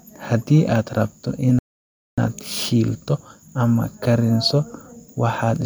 Haddii aad rabto in aad shiilto ama kariniso, waxaad